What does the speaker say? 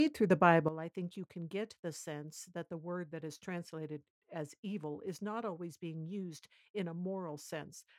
read through the Bible, I think you can get the sense that the word that is translated as evil is not always being used in a moral sense.